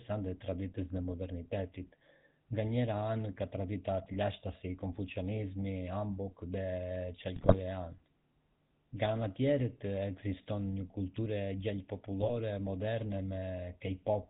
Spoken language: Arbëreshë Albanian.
interesante e traditës dhe modernitetit. Nga njëra anë, ka tradita të lashta si Konfucianizmi, Hanbok dhe çaji korean. Nga ana tjetër, ekziston një kulturë e gjallë popullore moderne, me K-pop